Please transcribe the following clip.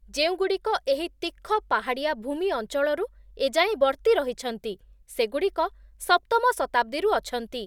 ଯେଉଁଗୁଡ଼ିକ ଏହି ତୀଖ ପାହାଡ଼ିଆ ଭୂମି ଅଞ୍ଚଳରୁ ଏଯାଏଁ ବର୍ତ୍ତିରହିଛନ୍ତି, ସେଗୁଡ଼ିକ ସପ୍ତମ ଶତାବ୍ଦୀରୁ ଅଛନ୍ତି